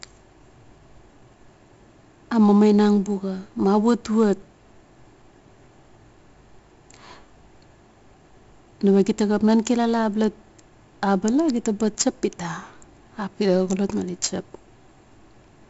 a mamainang buxa. a watwat nawe gita xap nan kilala abala gita ba chap it? Axap xida xa xolot ngali chap.